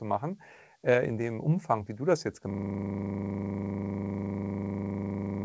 machen, in dem Umfang, wie du das jetzt gemacht